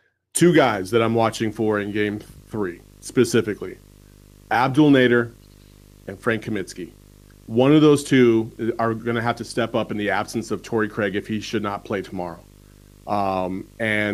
Two guys that I'm watching for in game three specifically Abdel Nader and Frank Kaminsky. One of those two are going to have to step up in the absence of Torrey Craig if he should not play tomorrow. Um, and